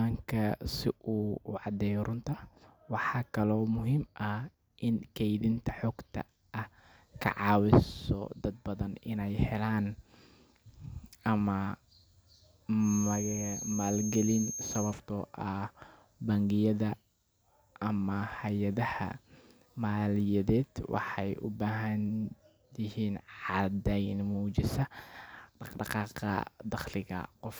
diiwaanka si uu u caddeeyo runta. Waxaa kaloo muhiim ah in kaydinta xogta ay ka caawiso dad badan inay helaan amaah ama maalgelin, sababtoo ah bangiyada ama hay’adaha maaliyadeed waxay u baahdaan caddayn muujinaysa dhaqdhaqaaqa dakhliga